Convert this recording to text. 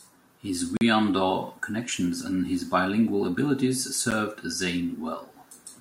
His Wyandot connections and bilingual abilities served Zane well.